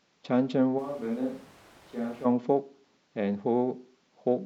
Chan Cheng Wah Bernard Chia Cheong Fook and Ho Hong